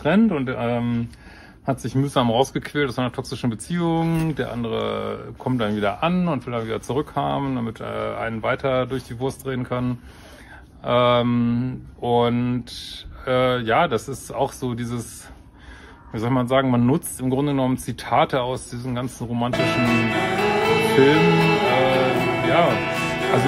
getrennt und ähm, hat sich mühsam rausgequält aus einer toxischen Beziehung. Der andere kommt dann wieder an und will dann wieder zurückhaben, damit er einen weiter durch die Wurst drehen kann. Ähm, und äh, ja, das ist auch so dieses, wie soll man sagen, man nutzt im Grunde genommen Zitate aus diesen ganzen romantischen Filmen. Äh, ja, also